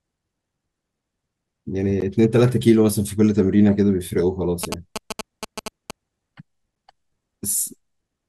يعني 2 3 كيلو مثلا في كل تمرينه كده بيفرقوا خلاص يعني بس